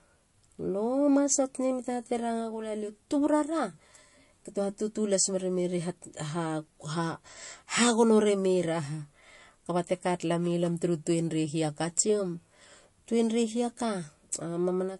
luba ma sot nemi taha. te ranga gulalia u tuburara kato ha tutu las meremei ra i hahagono remei ra. ha. kaba teka tala mi lam turu tuenrei hiaka tsiom. tuenrei hiaka a mamanaka